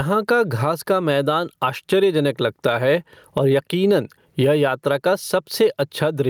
यहाँ का घास का मैदान आश्चर्यजनक लगता है और यक़ीनन यह यात्रा का सबसे अच्छा